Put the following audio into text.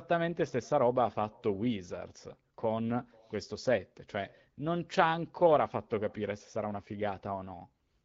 Esattamente stessa roba ha fatto Wizards con questo set, cioè non ci ha ancora fatto capire se sarà una figata o no.